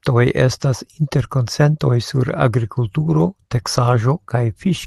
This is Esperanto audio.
estas interkonsentoj sur agrikulturo, teksaĵo kaj